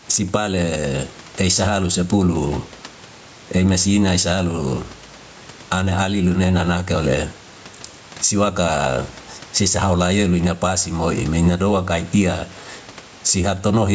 sipale ei sahalu sepulu ei masi ina isa alu an alilu nena na ke ole si waka sisa haula yelu ina pase moi menga doa kai tia si hatono hia